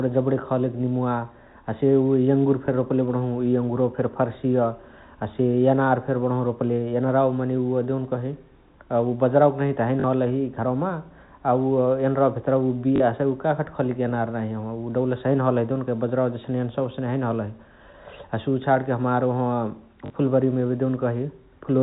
एगुणा जबणे खलक निमुवा । हसे उअ एङुर फेरी रोपले बणहु । इय एङुरवा फेरी फर्सिय । हसे एनार फेरी बणहु रोपले । एनरावा मने उअ देउन्कही उ बजारआवका नहियत हैन हलही घरवमा अ उअ एनरावा भेतरअ बिया उअ काखत खलिक एनार नाही एहवा उ दौलसे हैने हलाई देउन्कही बजारआवसे एन्साहु ओस्ने हैने हलही । हसे उअ छाणके हमार ओहवा फुल्बरिमा एबे देउन्कही